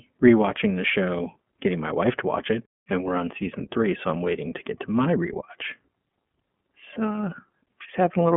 rewatching the show, getting my wife to watch it, and we're on season three, so I'm waiting to get to my rewatch. So, just having a little